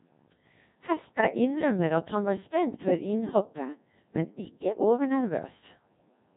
Hæstad innrømmer at han var spent før innhoppet, men ikke overnervøs.